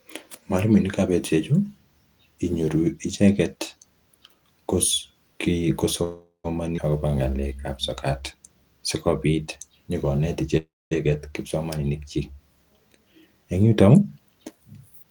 Mwalimuinikab betusheju inyoru icheget kosomoni agobo ng'alekab sokat sikobit inyokonet icheget kipsomaninikyik. En yuto